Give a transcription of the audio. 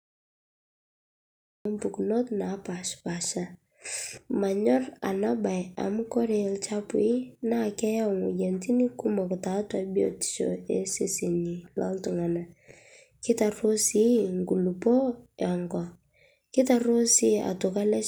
lempukunot napaashpaasha manyorr ana bai amu kore lchapui naa keyeu moyanitin kumok taatua biotisho eseseni loltungana keitaruo sii nkulipoo enkop keitaruo otoki alee